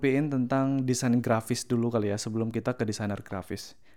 tentang desain grafis dulu kali ya sebelum kita ke desainer grafis.